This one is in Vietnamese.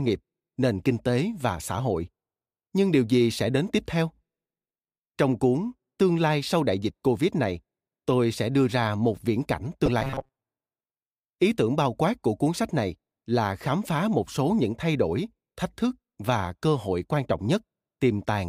nghiệp, nền kinh tế và xã hội. Nhưng điều gì sẽ đến tiếp theo? Trong cuốn Tương lai sau đại dịch COVID này, tôi sẽ đưa ra một viễn cảnh tương lai học. Ý tưởng bao quát của cuốn sách này là khám phá một số những thay đổi, thách thức và cơ hội quan trọng nhất tiềm tàng